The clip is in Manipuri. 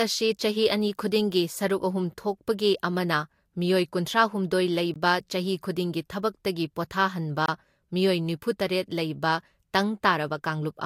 ꯑꯁꯤ ꯆꯍꯤ ꯑꯅꯤ ꯈꯨꯗꯤꯡꯒꯤ ꯁꯔꯨꯛ ꯑꯍꯨꯝ ꯊꯣꯛꯄꯒꯤ ꯑꯃꯅ ꯃꯤꯑꯣꯢ ꯀꯨꯟꯊ꯭ꯔꯥꯍꯨꯝꯗꯣꯢ ꯂꯩꯕ ꯆꯍꯤ ꯈꯨꯗꯤꯡꯒꯤ ꯊꯕꯛꯇꯒꯤ ꯄꯣꯊꯥꯍꯟꯕ ꯃꯤꯑꯣꯢ ꯅꯤꯐꯨꯇꯔꯦꯠ ꯂꯩꯕ ꯇꯪ ꯇꯥꯔꯕ ꯀꯥꯡꯂꯨꯞ